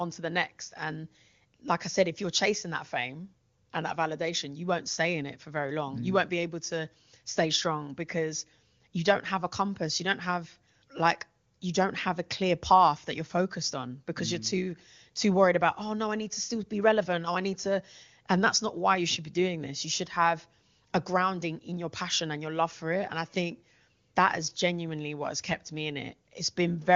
on to the next. And like I said, if you're chasing that fame, and that validation, you won't stay in it for very long. Mm. You won't be able to stay strong because you don't have a compass. You don't have like you don't have a clear path that you're focused on because mm. you're too too worried about oh no, I need to still be relevant. Oh, I need to and that's not why you should be doing this. You should have a grounding in your passion and your love for it. And I think that is genuinely what has kept me in it. It's been very